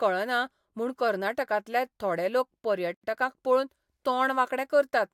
कळना म्हूण कर्नाटकांतले थोडे लोक पर्यटकांक पळोवन तोंड वांकडे करतात